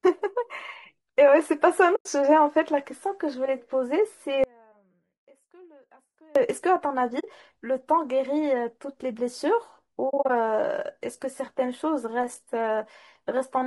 Et ouais, c'est pas ça un sujet en fait. La question que je voulais te poser, c'est est-ce que à ton avis, le temps guérit euh, toutes les blessures ou euh, est-ce que certaines choses restent, euh, restent en